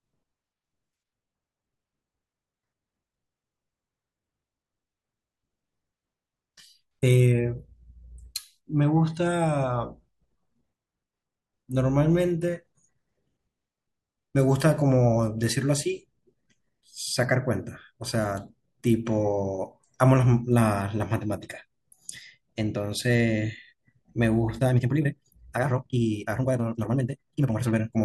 Eh, me gusta Normalmente me gusta, como decirlo así, sacar cuentas. O sea, tipo, amo las, las- las matemáticas. Entonces, me gusta en mi tiempo libre, agarro y agarro un cuaderno normalmente y me pongo a resolver